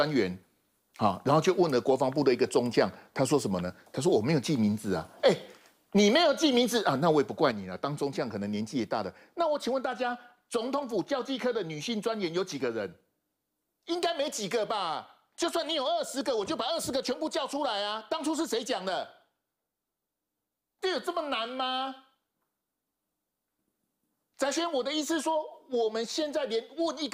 员，啊，然后就问了国防部的一个中将，他说什么呢？他说我没有记名字啊。哎，你没有记名字啊？那我也不怪你了。当中将可能年纪也大了。那我请问大家，总统府教技科的女性专员有几个人？应该没几个吧。就算你有二十个，我就把二十个全部叫出来啊！当初是谁讲的？这有这么难吗？翟轩，我的意思是说，我们现在连问一个